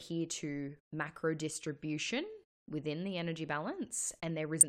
adhere to macro distribution within the energy balance and their resistance